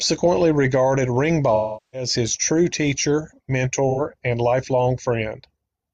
subsequently regarded Reingbald his true teacher, mentor and lifelong friend.